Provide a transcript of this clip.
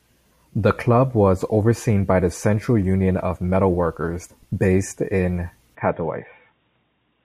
The club was overseen by the "Central Union of Metal Workers", based in Katowice.